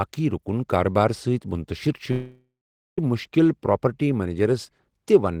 باقیہ رُكُن كاربار سۭتۍ مُنتشِر چھِ مُشكِل پراپرٹی منیجرس تہِ وننہٕ